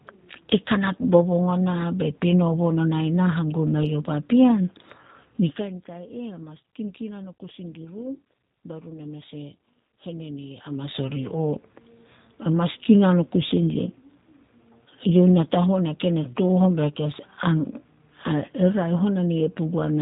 a kanat bobong ona be peno bo nonai na hangum meyo papean. Ni kain kai eh mas kinkinan o kusi dirun, bairun e mes e henene manas orih. E mas kinan o kusi dih, eyouh natahon e ken e tooh on, e raeh on nee puguana